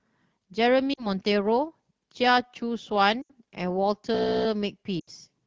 Jeremy Monteiro Chia Choo Suan and Walter Makepeace